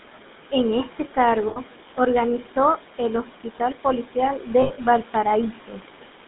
En este cargo, organizó el Hospital Policial de Valparaíso.